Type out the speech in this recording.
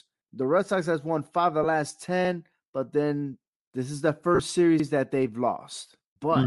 The Red Sox has won five of the last 10. But then this is the first series that they've lost. But